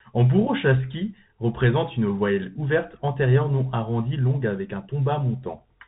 En bourouchaski, représente une voyelle ouverte antérieure non arrondie longue avec un ton bas-montant.